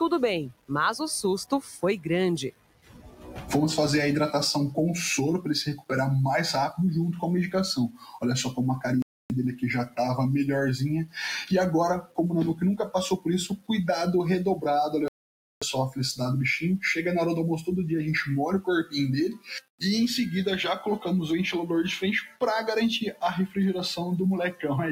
tudo bem, mas o susto foi grande. Vamos fazer a hidratação com soro para ele se recuperar mais rápido junto com a medicação. Olha só como a carinha dele aqui já estava melhorzinha. E agora, como o Nanuque nunca passou por isso, cuidado redobrado. Olha só a felicidade do bichinho. Chega na hora do almoço todo dia, a gente molha o corpinho dele e em seguida já colocamos o ventilador de frente para garantir a refrigeração do molecão